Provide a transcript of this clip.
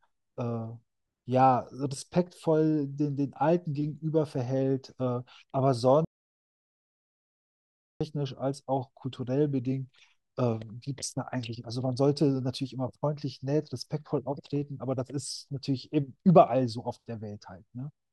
äh, ja, respektvoll den, den Alten gegenüber verhält. Äh, aber sonst, sprachentechnisch als auch kulturell bedingt, ähm, gibt es da eigentlich? Also man sollte natürlich immer freundlich, nett, respektvoll auftreten, aber das ist natürlich eben überall so auf der Welt halt, ne?